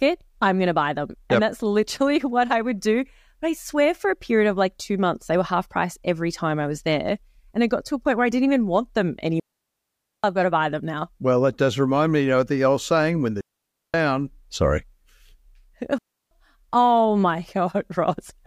I'm going to buy them. Yep. And that's literally what I would do. But I swear for a period of like 2 months they were half price every time I was there. And it got to a point where I didn't even want them anymore, I've got to buy them now. Well, that does remind me, you know, the old saying when the down. Sorry. oh my God, Ross.